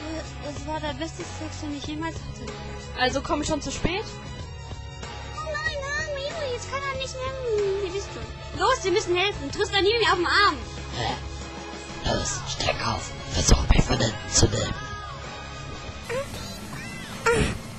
Das war der beste Sex, den ich jemals hatte. Also komme ich schon zu spät? Oh nein, nein, Juri, jetzt kann er nicht mehr. Hm, wie bist du? Los, wir müssen helfen. Tristan, nimm ihn auf den Arm. Hä? Los, steig auf. Versuch mich von denen zu nehmen. Ah. Ah.